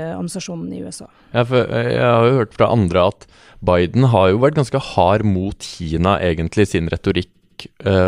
administrasjonen i USA. Ja, eh, jeg har jo hørt fra andre at Biden har jo vært ganske hard mot Kina, egentlig, sin retorikk, eh,